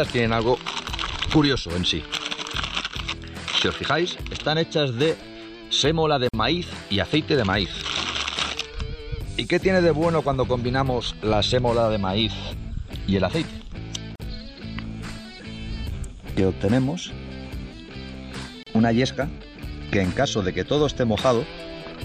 tienen algo curioso en sí. Si os fijáis, están hechas de sémola de maíz y aceite de maíz. ¿Y qué tiene de bueno cuando combinamos la sémola de maíz y el aceite? Que obtenemos una yesca que en caso de que todo esté mojado